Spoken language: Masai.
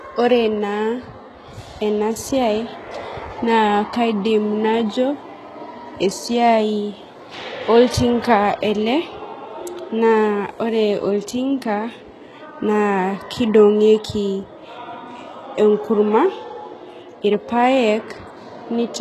Ore naa enasiai, naa kaidim najo, esiai oltinka ele, naa ore oltinka, naa kidong'ieki enkurma, irpaek,